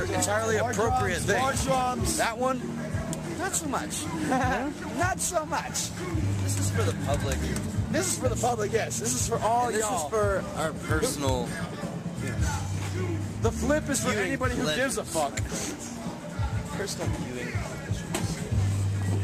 entirely appropriate things. That one, not so much. not so much. This is for the public. This is for the public. Yes, this is for all y'all. This is for our personal. The flip is for anybody who gives a fuck personal viewing